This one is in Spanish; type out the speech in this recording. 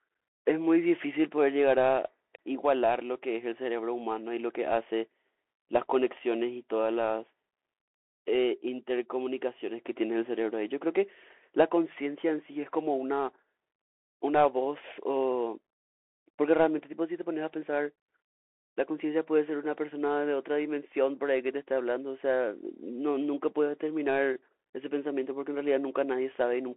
es muy difícil poder llegar a igualar lo que es el cerebro humano y lo que hace las conexiones y todas las eh, intercomunicaciones que tiene el cerebro ahí. Yo creo que la conciencia en sí es como una, una voz o... Porque realmente, tipo, si te pones a pensar... La conciencia puede ser una persona de otra dimensión por ahí que te está hablando, o sea, no, nunca puedes terminar ese pensamiento porque en realidad nunca nadie sabe y nunca